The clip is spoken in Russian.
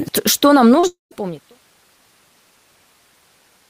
Что нам нужно запомнить, то мы и привязываем. Не, не слово или число,